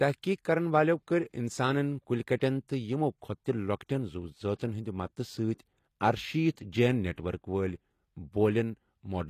تحقیٖق کَرن والٮ۪و کٔرۍ اِنسانن، کُلۍ کَٹٮ۪ن تہٕ یِمو کھۄتہٕ تہِ لۄکٹٮ۪ن زُو ذٲژن ہِنٛدِ مدتہٕ سۭتۍ ارشیٖتھ جیٖن نیٹؤرک وٲلۍ بوٗلِین